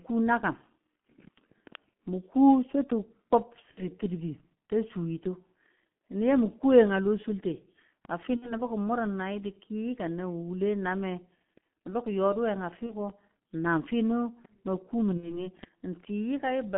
ku nakam. mu ku swatu kub swatutu a su muntu yinu ya mu kuwe a lo sulte a fi ki̱ mur namu di̱ ki ka wulle name nubu ki̱ yondu a fiko nan fi nu ma kumiye ng ti yikaiyu